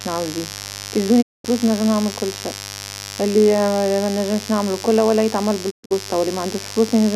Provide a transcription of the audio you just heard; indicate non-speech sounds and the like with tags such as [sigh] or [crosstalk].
نعمل بيه؟ كي زيدوني فالفلوس نرجع نعمل كل شي، اللي [hesitation] ما نجمش نعملو كل ولا يتعمل بالفلوس توا اللي ما عندوش الفلوس ما